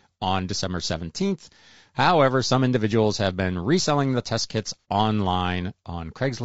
on December 17th. However, some individuals have been reselling the test kits online on Craigslist